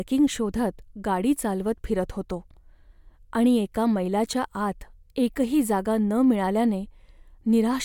parking शोधत गाडी चालवत फिरत होतो आणि एका मैलाच्या आत एकही जागा न मिळाल्याने निराश